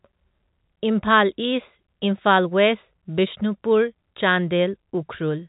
Imphal East, Imphal West, Bishnupur, Chandel, Ukhrul.